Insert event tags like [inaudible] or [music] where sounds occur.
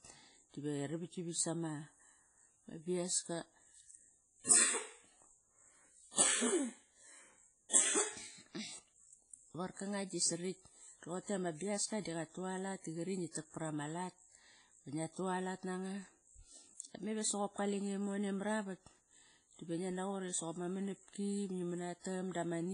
dive ravaktavakt sama biaska [noise] varkanga gi srakt. Roqote ma biaska di qatualat da qari ngi tak par ama lat. Ve ngiat tualat nanga, me va soqop kalenge mone maravat dive ngia naqot ive soqop ama manapki, ngi manatam dama